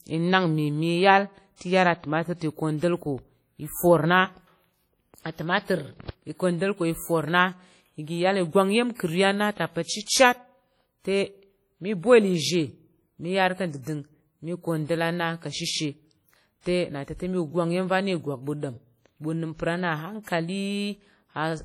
Inak mmimí yal te iyar atimatər i kwanɗal ko i for na a timatər i kwanɗal ká̱ i for na i ga yal i gwanga iya̱m kəri ana ta pa̱ chichyat te mi boil izhe mi yar ka̱ dəngdəng mi kwanɗal ana ka̱ shishe te na ta te mi gwang nyen va̱ na ìgwak ɓu ɗom ɓu nəm pər ana ahangkali a